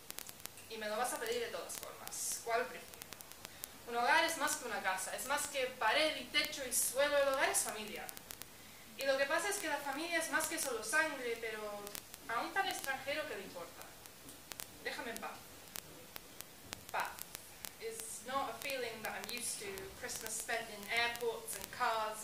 Y me lo vas a pedir de todas formas. ¿Cuál prefiero? Un hogar es más que una casa, es más que pared y techo y suelo, el hogar es familia. Y lo que pasa es que la familia es más que solo sangre, pero a un tal extranjero que le importa. Déjame en paz. Paz is not a feeling that I'm used to, Christmas spent in airports and cars,